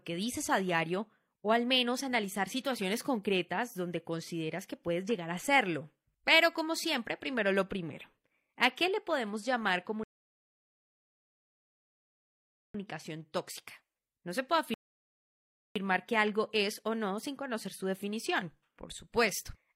que dices a diario, o al menos analizar situaciones concretas donde consideras que puedes llegar a hacerlo. Pero como siempre, primero lo primero. ¿A qué le podemos llamar comunicación tóxica? No se puede afirmar que algo es o no sin conocer su definición, por supuesto.